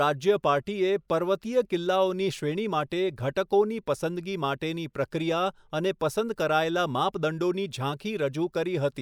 રાજ્ય પાર્ટીએ પર્વતીય કિલ્લાઓની શ્રેણી માટે ઘટકોની પસંદગી માટેની પ્રક્રિયા અને પસંદ કરાયેલા માપદંડોની ઝાંખી રજૂ કરી હતી.